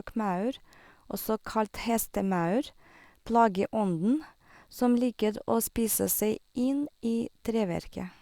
stokkmaur, også kalt hestemaur , plageånden som liker å spise seg inn i treverket?